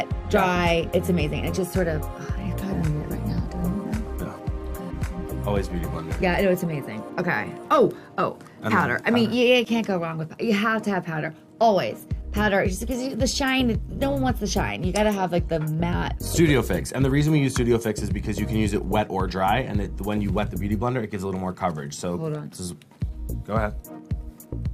dry. It's amazing. It just sort of, I have to on it right now. Do I Yeah. Always beauty blender. Yeah, I know it's amazing. Okay. Oh, oh, powder. I, I mean, yeah, you, can't go wrong with, you have to have powder, always powder just because the shine no one wants the shine you gotta have like the matte studio fix and the reason we use studio fix is because you can use it wet or dry and it, when you wet the beauty blender it gives a little more coverage so hold on Go ahead.